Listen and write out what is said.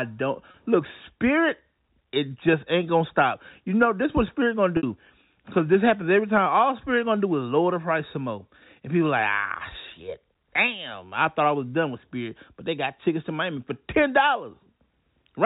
don't look, spirit, it just ain't gonna stop. You know, this what spirit gonna do. Cause this happens every time. All spirit gonna do is lower the price some more. And people like, ah shit. Damn. I thought I was done with spirit, but they got tickets to Miami for ten dollars.